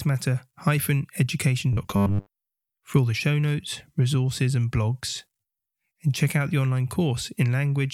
www.wordsmatter-education.com for all the show notes, resources, and blogs, and check out the online course in language